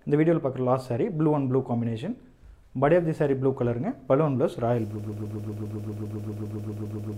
இந்த வீடியோவில் பார்க்குற last sari blue and blue combination body of the sari blue கலருங்க பலூன் ப்ளஸ் ராயல் ப்ளூ